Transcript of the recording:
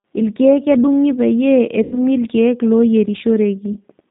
ilkiek edung'I peyie etumi ilkiek loyierishoreki